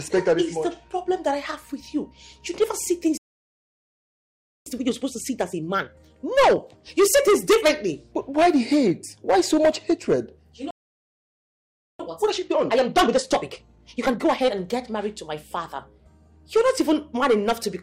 her this much? It's the problem that I have with you. You never see things the way you're supposed to see it as a man. No! You see things differently. But why the hate? Why so much hatred? You know what? What has she done? I am done with this topic. You can go ahead and get married to my father. You're not even man enough to